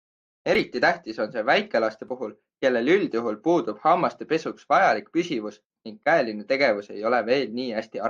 Eriti tähtis on see väikelaste puhul, kellel üldjuhul puudub hammaste pesuks vajalik püsivus ning käeline tegevus ei ole veel nii hästi